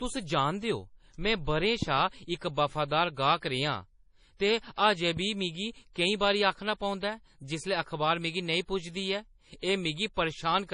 तुस जानदे ओ, में बʼरें शा इक वफादार गाह्क रेहा आं, ते अजें बी में केईं बारी आखना पौंदा ऐ जिसलै अखबार मिगी नेईं पुजदी ऐ। एह् मिगी परेशान